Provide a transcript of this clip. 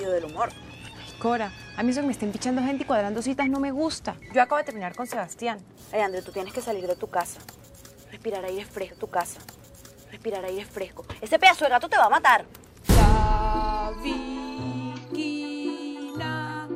del humor. Cora, a mí eso que me estén pichando gente y cuadrando citas no me gusta. Yo acabo de terminar con Sebastián. Ay, André, tú tienes que salir de tu casa. Respirar aire fresco. Ese pedazo de gato te va a matar. La